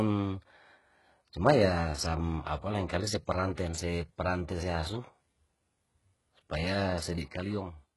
cuma ya sam apalengkali seperanten se peranten siasu supaya sedi' kaliong